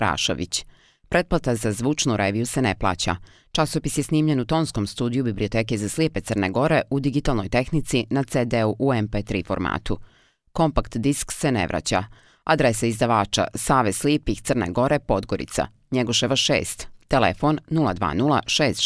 Rašović. Pretplata za zvučnu reviju se ne plaća. Časopis je snimljen u Tonskom studiju Biblioteke za slijepe Crne Gore u digitalnoj tehnici na CD-u u MP3 formatu. Kompakt disk se ne vraća. Adresa izdavača Save Slipih Crne Gore Podgorica, Njegoševa 6, telefon